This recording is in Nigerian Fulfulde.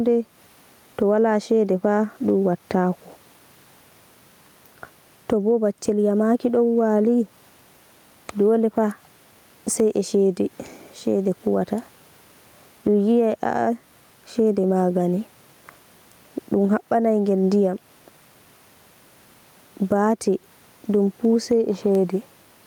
to wala shede fa ɗum wattako, tobo baccel yamaki don wali dole fa sai e shede shede kuwata, ɗum wi ai a'ah shede magani dum haɓɓa nai ngel ndiyam, ba abte ɗum fu sai e shede,